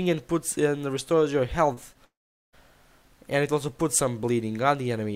and puts and restores your health. And it also puts some bleeding on the enemy.